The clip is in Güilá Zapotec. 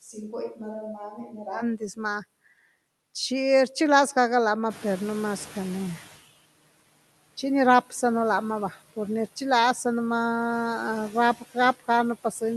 bziñ gutyma ra many ni randisma chi rchiglaz gaga lama per nomas que ni, chi ni rapzanu lama va purni rchiglaz zanu maa rap, gap ganu pacënci